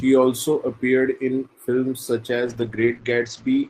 also appeared in films, such as "The Great Gatsby"